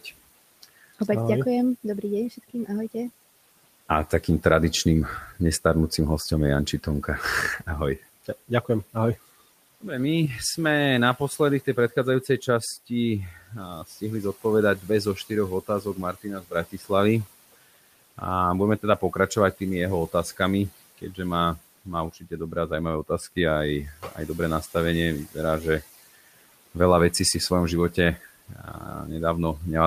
Opäť Ahoj. ďakujem. Dobrý deň všetkým. Ahojte. A takým tradičným, nestarnúcim hostom je Janči Tonka. Ahoj. Ďakujem, ahoj. Dobre, my sme naposledy v tej predchádzajúcej časti stihli zodpovedať dve zo štyroch otázok Martina z Bratislavy. A budeme teda pokračovať tými jeho otázkami, keďže má, má určite dobré a zaujímavé otázky a aj, aj dobré nastavenie. Vyzerá, že veľa vecí si v svojom živote nedávno,